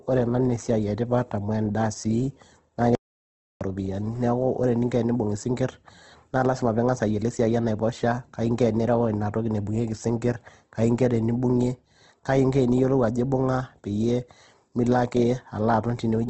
ore ena naa esia etipat amu endaa sii naa iropiyiani neeku ore eninko tenimbung isinkir naalasima peeing'as ayiolo esiai enaiposha keinko tenireu inatoki naibungieki isinkir kaingo tenimbung'ieng'e kaingo teneyiolou ajo eibung'a milo ake aton teine